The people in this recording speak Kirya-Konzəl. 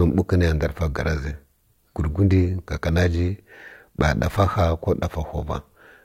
ʒam bukə nə ya ndar fa gur zi gurgundi nga kanati ba ɗafa ha ko ɗafa hova